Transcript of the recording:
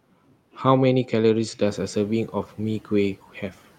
How Many Calories Does A Serving of Mui Kee Have